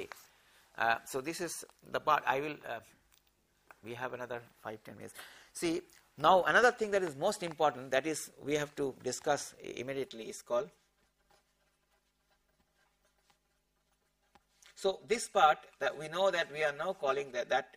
Uh, so, this is the part I will uh, we have another 5 10 minutes. See now another thing that is most important that is we have to discuss immediately is called So, this part that we know that we are now calling that, that